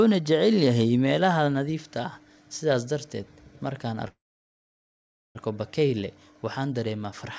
wuxuuna jecel yahay meelaha nadiifta ah. Sidaas darteed, markaan arko bakayle, waxaan dareemaa farxad,